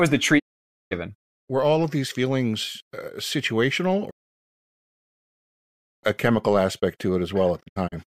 was the treatment given. Were all of these feelings uh, situational, a chemical aspect to it as well at the time?